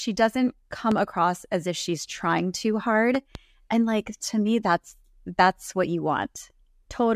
she doesn't come across as if she's trying too hard. And like to me, that's that's what you want.